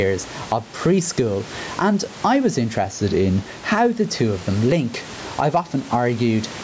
years of preschool. And I was interested in how the two of them link. I've often argued